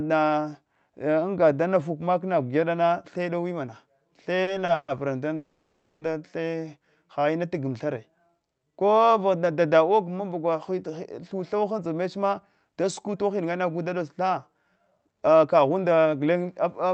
anga da nafukana gu gyaddana the dowi mana the the na vradandan the ha ina tagam the re kova dada ogo bagwa thuths who andzu meche ma da suku tu ohin gu da dots tha a kaghhunda guland ap